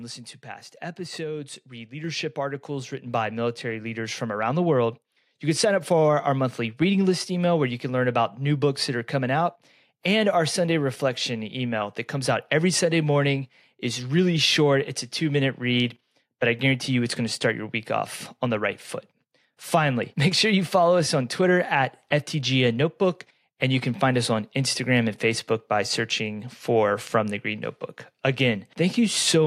listen to past episodes, read leadership articles written by military leaders from around the world. You can sign up for our monthly reading list email where you can learn about new books that are coming out and our Sunday reflection email that comes out every Sunday morning is really short. It's a 2-minute read, but I guarantee you it's going to start your week off on the right foot. Finally, make sure you follow us on Twitter at FTGN Notebook and you can find us on Instagram and Facebook by searching for From the Green Notebook. Again, thank you so